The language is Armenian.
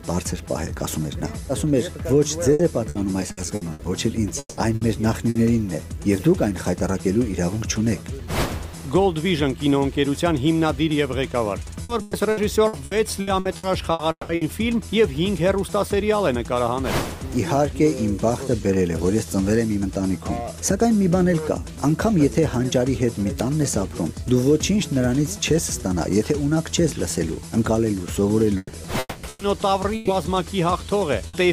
բարձր պահեք, ասում էր նա։ Ասում էր, ոչ ձեզ է պատկանում այս ազգանունը, ոչ էլ ինձ, այն մեր նախնիներինն է, եւ դուք այն խայտարակելու իրավունք չունեք։ Gold Vision կինոընկերության հիմնադիր եւ ղեկավար։ Որպես ռեժիսոր 6 լիամետրաժ խաղարկային ֆիլմ եւ 5 հեռուստասերիալ է նկարահանել։ Իհարկե իմ բախտը բերել է, որ ես ծնվել եմ իմ ընտանիքում։ Սակայն մի բան էլ կա։ Անկամ եթե հանճարի հետ մի տանն ես ապրում, դու ոչինչ նրանից չես ստանա, եթե ունակ չես լսելու, ընկալելու, սովորելու։ Կինոտավրի բազմակի հաղթող է